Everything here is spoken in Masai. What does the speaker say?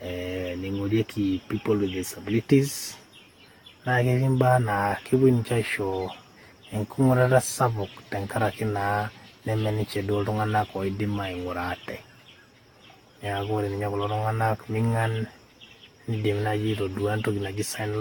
ee neingorieki people with disabilities naa ketii mbaa naa kepuo ninche aisho enkingurata sapuk.